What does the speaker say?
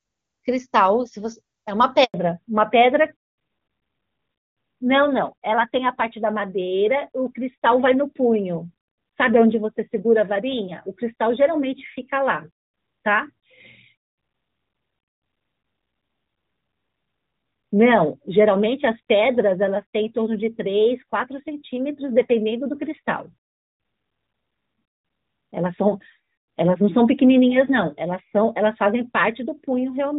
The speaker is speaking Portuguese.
cristal, se você, é uma pedra, uma pedra Não, não. Ela tem a parte da madeira, o cristal vai no punho. Sabe onde você segura a varinha? O cristal geralmente fica lá, tá? Não, geralmente as pedras elas têm em torno de 3, 4 centímetros, dependendo do cristal. Elas são, elas não são pequenininhas, não. Elas são, elas fazem parte do punho